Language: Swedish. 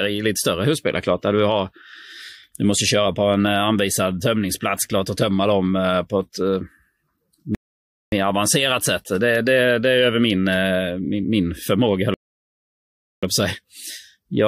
i lite större husbilar klart, där du har du måste köra på en eh, anvisad tömningsplats klart och tömma dem på ett mer avancerat sätt. Det, det, det är över min, min, min förmåga, höll jag på att